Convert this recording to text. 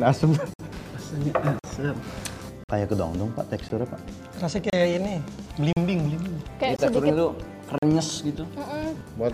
asem. Rasanya asem. Kayak dong pak teksturnya pak. Rasanya kayak ini, belimbing belimbing. Kayak ya, teksturnya sedikit. tuh krenyes gitu. Mm -mm. Buat